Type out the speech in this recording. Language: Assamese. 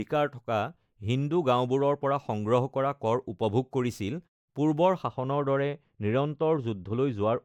অধিকাৰ থকা হিন্দু গাওঁবোৰৰ পৰা সংগ্ৰহ কৰা কৰ উপভোগ কৰিছিল, পূৰ্বৰ শাসনৰ দৰে নিৰন্তৰ যুদ্ধলৈ যোৱাৰ